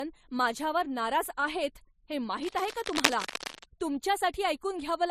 माझ्यावर नाराज आहेत हे माहीत आहे का तुम्हाला? तुमच्यासाठी ऐकून घ्यावं